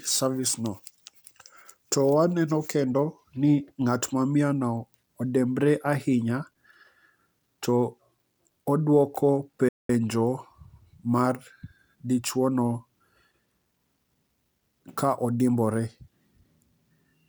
service no. To waneno kendo ni ng'at ma miyo no odembre ahinya to oduoko penjo mar dichuo no ka odimbore.